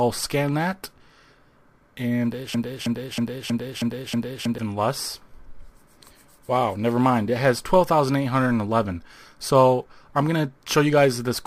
I'll scan that and it should even less wow never mind it has 12,811 so I'm gonna show you guys this